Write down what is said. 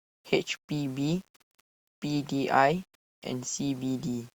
H P B P D I and C B D